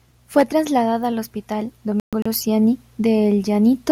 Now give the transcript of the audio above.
Fue trasladada al hospital Domingo Luciani de El Llanito